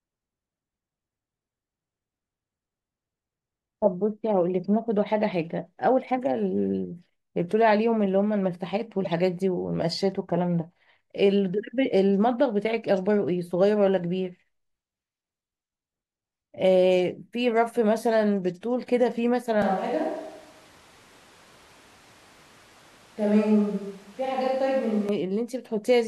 طب بصي هقول لك ناخد حاجه حاجه اول حاجه ال- اللي بتقولي عليهم اللي هم المفتاحات والحاجات دي والمقشات والكلام ده الدولاب- المطبخ بتاعك اخباره ايه صغير ولا كبير آه في رف مثلا بالطول كده في مثلا او حاجه تمام في حاجات طيب من اللي انت بتحطيها